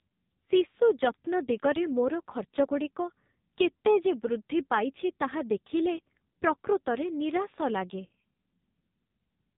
ଶିଶୁ ଯତ୍ନ ଦିଗରେ ମୋର ଖର୍ଚ୍ଚଗୁଡ଼ିକ କେତେ ଯେ ବୃଦ୍ଧି ପାଇଛି, ତାହା ଦେଖିଲେ ପ୍ରକୃତରେ ନିରାଶ ଲାଗେ।